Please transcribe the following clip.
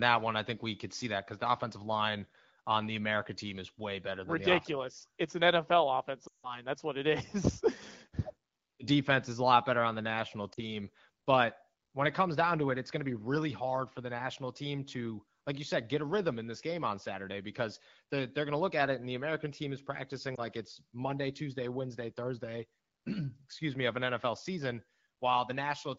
that one. I think we could see that because the offensive line on the America team is way better than ridiculous. it's an NFL offensive That's what it is. defense is a lot better on the national team, but when it comes down to it, it's going to be really hard for the national team to like you said, get a rhythm in this game on Saturday because they're, they're going to look at it and the American team is practicing like it's Monday, Tuesday, Wednesday, Thursday, excuse me, of an NFL season, while the national